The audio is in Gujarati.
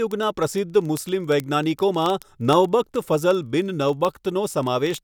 પ્રસિધ્ધ મુસ્લિમ વૈજ્ઞાનિકોમાં નવબખ્ત ફઝલ બિન નવબખ્તનો સમાવેશ